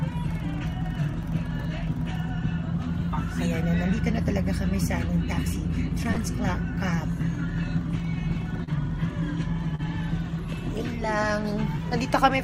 Kaya na nandito na talaga kami sa anong taxi, Transclub Cab. Yun lang. Nandito kami